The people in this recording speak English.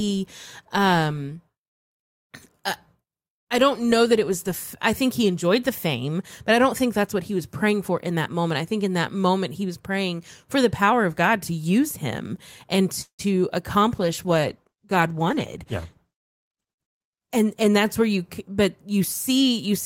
he um, I don't know that it was the. F- I think he enjoyed the fame, but I don't think that's what he was praying for in that moment. I think in that moment he was praying for the power of God to use him and to accomplish what God wanted. Yeah. And and that's where you but you see you see